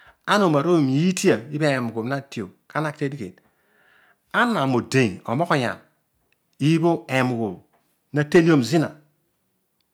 Ana onaruomio uniitia obho emugho na tiobho kana ki tedighen? Ana mo dein omoghoyan ibha emugh o na telliom zina.